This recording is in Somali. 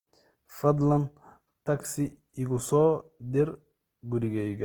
fadlan tagsi iigu soo dir gurigayga